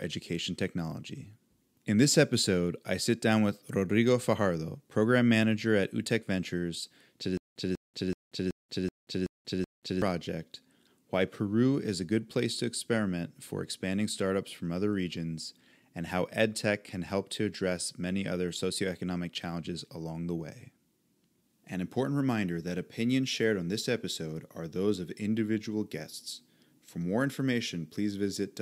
education technology. In this episode, I sit down with Rodrigo Fajardo, program manager at UTEC Ventures, to project, why Peru is a good place to experiment for expanding startups from other regions, and how EdTech can help to address many other socioeconomic challenges along the way. An important reminder that opinions shared on this episode are those of individual guests. For more information, please visit